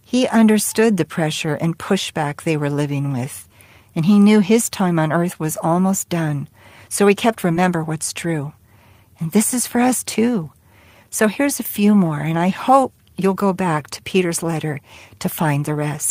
He understood the pressure and pushback they were living with, and he knew his time on earth was almost done, so he kept remember what's true. And this is for us too. So here's a few more, and I hope you'll go back to Peter's letter to find the rest.